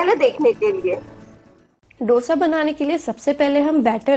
देखने के लिए डोसा बनाने के लिए सबसे पहले हम बैटर